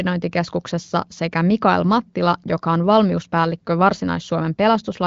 koordinointikeskuksessa sekä Mikael Mattila, joka on valmiuspäällikkö Varsinais-Suomen